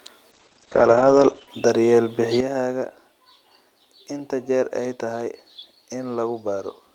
Kala hadal daryeel bixiyahaaga inta jeer ee ay tahay in lagu baaro.